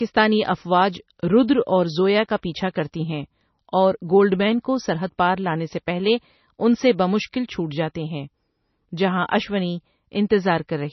پاکستانی افواج رودر اور زویا کا پیچھا کرتی ہیں اور گولڈ مین کو سرحد پار لانے سے پہلے ان سے بہ مشکل چھوٹ جاتے ہیں، جہاں اشونی انتظار کر